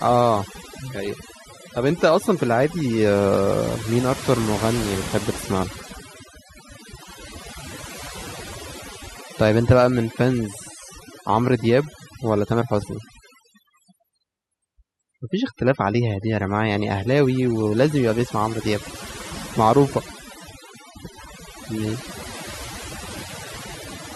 اه دي حقيقة طب انت اصلا في العادي آه، مين اكتر مغني بتحب تسمع له طيب انت بقى من فانز عمرو دياب ولا تامر حسني مفيش اختلاف عليها دي يا جماعة يعني اهلاوي ولازم يبقى بيسمع عمرو دياب معروفة مي-